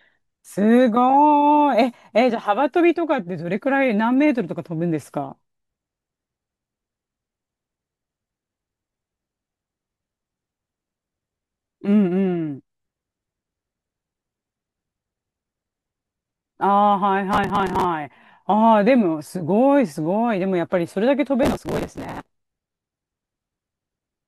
すごーい。え、え、じゃあ幅跳びとかってどれくらい何メートルとか飛ぶんですかうんうん。ああ、はいはいはいはい。ああ、でも、すごいすごい。でも、やっぱりそれだけ飛べるのはすごいですね。